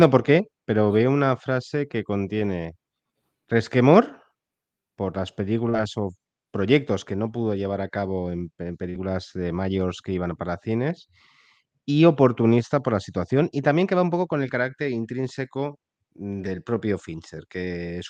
por qué, pero veo una frase que contiene resquemor por las películas o proyectos que no pudo llevar a cabo en, películas de mayores que iban para cines y oportunista por la situación y también que va un poco con el carácter intrínseco mm, del propio Fincher, que es